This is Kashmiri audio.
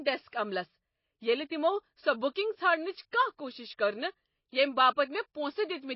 ڈیسک عملس ییٚلہ تمو سۄ بُکنٛگ ژھانڈنٕچ کانٛہہ کوٗشِش كٔر نہٕ ییٚمہ باپتھ مےٚ پونسہٕ دِتمٕتۍ